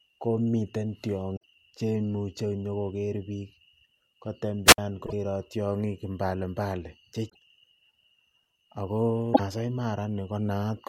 komiten tiong'ik chemuche nyokoker biik, kotembean kokerot tiong'ik mbali mbali chechang ak ko Maasai Mara nii ko nayat